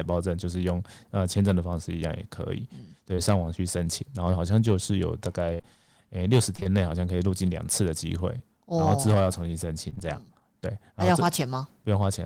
胞证，就是用呃签证的方式一样也可以。对，上网去申请，然后好像就是有大概诶六十天内好像可以入境两次的机会，然后之后要重新申请这样。对，那要花钱吗？不用花钱